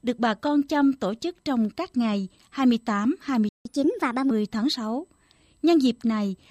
được bà con Chăm tổ chức trong các ngày 28, 29 và 30 tháng 6. Nhân dịp này,